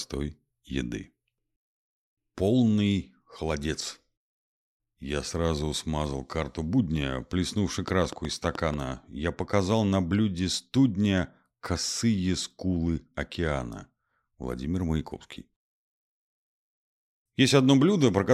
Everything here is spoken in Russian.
простой еды. Полный холодец. Я сразу смазал карту будня, плеснувши краску из стакана. Я показал на блюде студня косые скулы океана. Владимир Маяковский. Есть одно блюдо, про